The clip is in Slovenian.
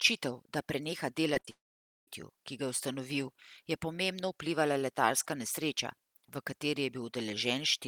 odločitev, da preneha delati podjetju, ki ga je ustanovil, je pomembno vplivala letalska nesreča, v kateri je bil udeležen